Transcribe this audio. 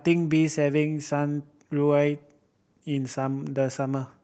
nothing beats having Shan Rui in some the summer